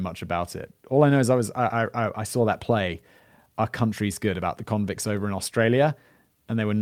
much about it. All I know is I was I, I, I saw that play, Our Country's Good, about the convicts over in Australia, and they were